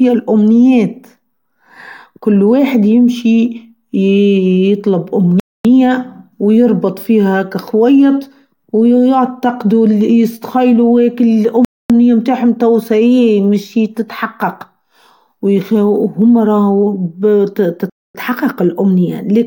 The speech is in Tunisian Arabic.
الأمنيات كل واحد يمشي يطلب أمنيه و يربط فيها كخويط و يعتقدو إلي يستخايلو واكل الأمنيه تاعهم تاوسيين مش تتحقق و همرا وبتتحقق الأمنيه